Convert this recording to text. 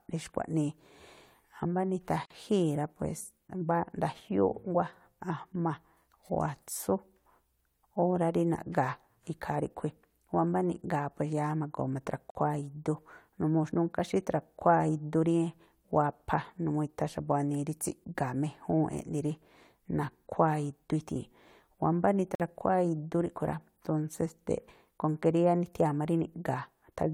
rí xkua̱ꞌnii. Ámbá nithajíi̱ rá, pues ndajiúúꞌ nguá a̱jma̱ o̱ atsú órá rí naꞌga̱a̱, ikhaa ríꞌkhui̱. wámbá niꞌga̱a̱ pue yá ma̱goo ma̱thrakhuaá idú, numuu núnká xíthra̱khuáá idú rí wapha, numuu i̱tha̱ xa̱bu̱ wanii rí tsíꞌga̱a̱ méjúúnꞌ eꞌni rí nakhuáá idú ithii̱. Wámbá nithrakhuáá idú ríꞌkhui̱ rá, tónsé ste̱, kon ke rí yáá nithiáá má rí niꞌga̱a̱,